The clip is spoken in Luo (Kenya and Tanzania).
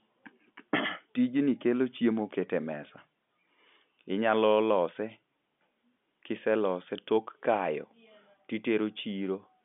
Tijni kelo chiemo keto e mesa. Inyalo lose kiselose tok kayo titero chiro